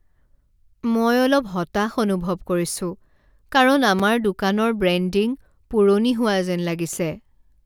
মই অলপ হতাশ অনুভৱ কৰিছো কাৰণ আমাৰ দোকানৰ ব্ৰেণ্ডিং পুৰণি হোৱা যেন লাগিছে।